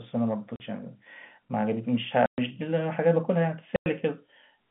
بس انا ما رضيتش يعني ما عجبتني مش ه- مش دي اللي انا حاجه باكلها يعني تسالي كده